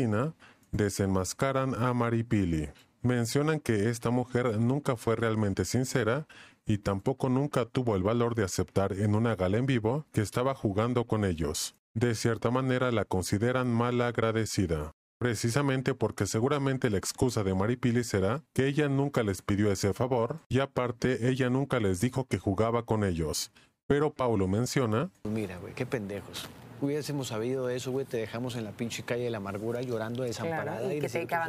desenmascaran a Maripili. Mencionan que esta mujer nunca fue realmente sincera y tampoco nunca tuvo el valor de aceptar en una gala en vivo que estaba jugando con ellos. De cierta manera la consideran mal agradecida precisamente porque seguramente la excusa de Maripili será que ella nunca les pidió ese favor y aparte ella nunca les dijo que jugaba con ellos. Pero Paulo menciona... Mira, güey, qué pendejos hubiésemos sabido eso, güey, te dejamos en la pinche calle de la amargura llorando desamparada. y, que, te, que